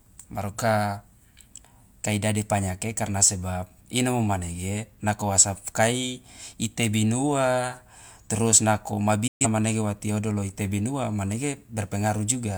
maruka kai dadi panyake sebab inomo manege nako wasakai itebunuwa trus nako ma bira manege wa tiodo lo itebinuwa manege berpengaru juga